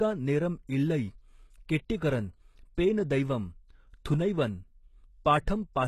Neram Illai', 'Kettikaran', 'Penn Deivam', 'Thunaivan', 'Patham